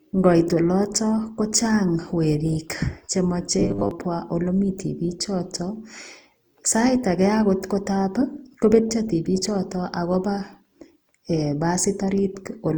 ingoit olataan kochaang weriik che machei kobwa ole Mii tibiig chotoon sait agei ko taab kobetya tibiik chotoon agobaa eeh bassiit oriit ole